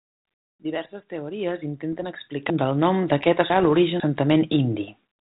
Diverses teories intenten explicar l'origen del nom d'aquest assentament indi.